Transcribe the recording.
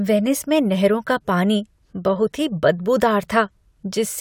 Venice में नहरों का पानी बहुत ही बदबूदार था जिससे